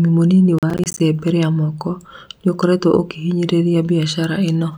mũnini wa icembe ria moko nĩũkoretwo ũkihinyĩrĩria biashara ĩno.